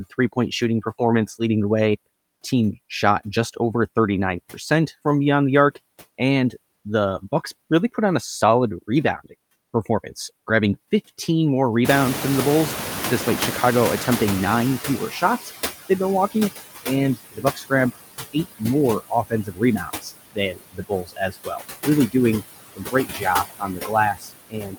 three point shooting performance leading the way. Team shot just over 39% from beyond the arc, and the Bucks really put on a solid rebounding performance, grabbing 15 more rebounds than the Bulls, despite Chicago attempting nine fewer shots than Milwaukee. And the Bucks grabbed eight more offensive rebounds than the Bulls as well. Really doing a great job on the glass and